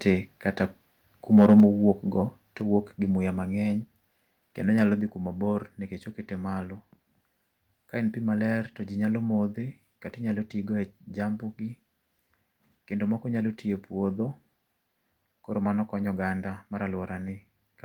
kata kumoro ma owuok go, owuok gi muya kendo onyalo dhi kuma bor nikech okete malo. Ka en pi maler to ji nyalo modhe kata inyalo tigo e jambugi kendo moko nyalo tiyo e puodho. Koro mano konyo oganda mar alorani [cs6